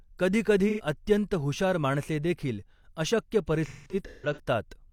कधीकधी अत्यंत हुशार माणसेदेखील अशक्य परिस्थितीत अडकतात.